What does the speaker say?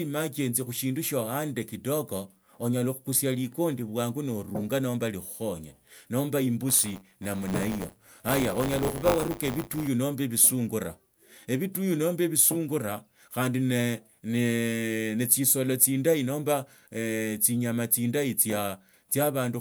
emergency mushindu sia uande kidogo onyala khukusia ligondi bwangu noorunga nomba namalikhukhonya nomba imbusi namna hiyo haya onyala khuba waruka bituyu nomba bisungura ebituyu nomba ebisungura khandi netsisolo tsindahi nomba tsinyama tsindahi tsia abandu